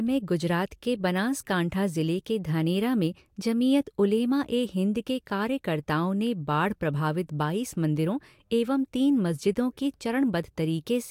में गुजरात के बनासकांठा ज़िले के धानेरा में जमीयत उलेमा ए हिन्द के कार्यकर्ताओं ने बाढ़ प्रभावित बाईस मंदिरों एवं तीन मस्जिदों की चरणबद्ध तरीक़े